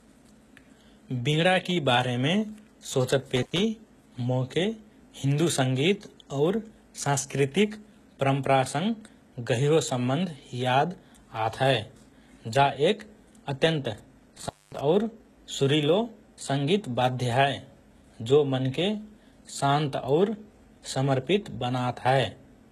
वीणाकि बारेमे सोचतपेति मोके हिन्दु संगीत और सांस्कृतिक परम्परासँग गहिरो सम्बन्ध याद आत हए । जा एक अत्यन्त और सुरीलो संगीत बाद्य हए, जो मनके शान्त और समर्पित बनात हए